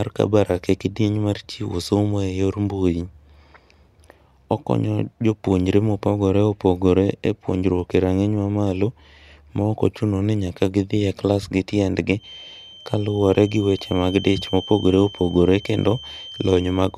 mar Kabarak e kidieny mar timo somo eyor mbui. Okonyo jopuonjre mopogore opogore e puojnruok e rang'iny mamalo. maok ochuno ni nyaka gidhi e klas gi tiendgi kaluwore gi weche mag dich ma opogore opogore to kend lony mag